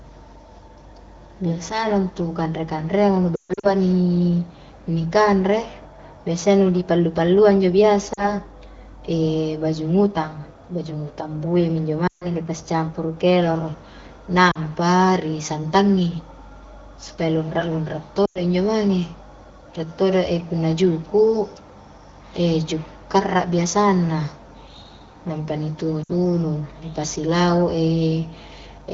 Biasana intu kanre-kanreang a nu balloa ni kanre, biasayya nu di pallu-pallua injo biasa bajung utang, bajung utang bue mi injo mange di pasicampuru keloro, nampa ri santangi supaya lunra-lunra todo injo mange, rie todo e punna juku juku karra biasanna, nampa ni tunu-tunu, ni pasi lau e